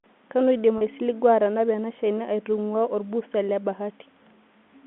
kanu aidim aisiligu atanapa eneshaina aitung'uaa orbusta le bahati